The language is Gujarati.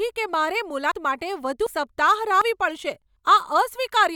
કે મારે મુલાકાત માટે વધુ સપ્તાહ રાહ જોવી પડશે. આ અસ્વીકાર્ય